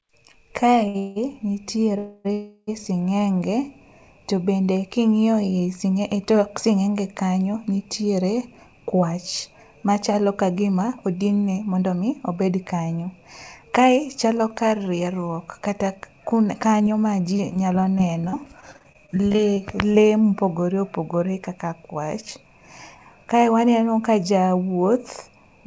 Kae nitiere singénge. To bende kingíyo ie, e tok singénge kanyo nitiere kwach. Machalo ka gima odinne mondo omi obed kanyo. Kae chalo kar rierruok kata kanyo ma ji nyalo neno lee, lee mopogore opogore kaka kwach. Kae waneno ka jawuoth,